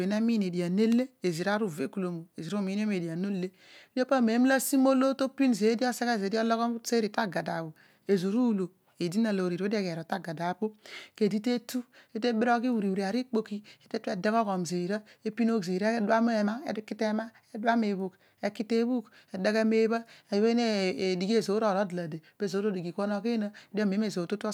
be nemiin edian na le ezira aru uvekulom umiin median nole, kedio pa amen tasi namen obho to pam zeedi o loghom tagada bho, ezira uto eedi naloor irue dio eghi, keedi teetu ibirogh ari wiri wiri ikpoki odegho ghom zira apinogh ezira odua nan tema ebele nebhugh eki ta ebhugh, eguanogh odigh kere kere okpo, ibho eena edigh aami arol dalade pirzoor edighi ekua onogho eena, kedio ezoor totu